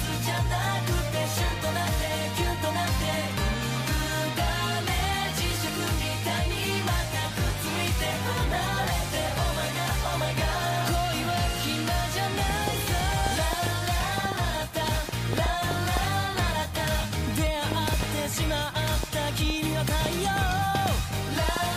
ずじゃなくてシュッとなってキュッとなってダメ磁石みたいにまたくっついて離れて Oh my god oh my god 恋は暇じゃないさラララタラララタ出会ってしまった君の太陽